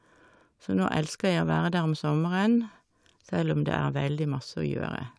Så nå elsker jeg å være der om sommeren, selv om det er veldig masse å gjøre.